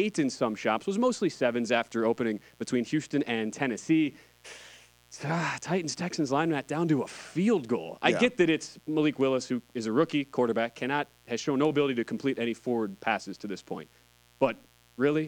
eight in some shops, was mostly sevens after opening between Houston and Tennessee. Ah, Titans Texans line mat down to a field goal. I yeah. get that it's Malik Willis who is a rookie quarterback, cannot has shown no ability to complete any forward passes to this point. But really,